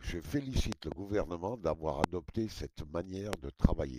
je félicite le Gouvernement d’avoir adopté cette manière de travailler.